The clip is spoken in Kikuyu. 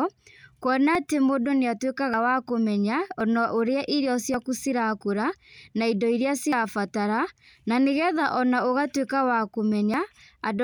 kuona atĩ mũndũ nĩatuĩkaga wa kũmenya ona ũrĩa irio ciaku cirakũra, na indo iria cirabatara, na nĩgetha ona ũgatuĩka wa kũmenya, andũ